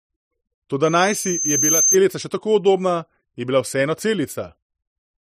Toda najsi je bila celica še tako udobna, je bila vseeno celica.